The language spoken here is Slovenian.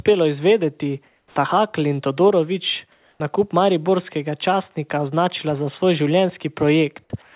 uspelo izvedeti, sta Hakl in Todorović nakup mariborskega časnika označila za svoj življenjski projekt,